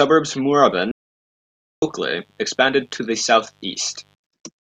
suburbs Moorabbin Oakleigh expanded to the south-east.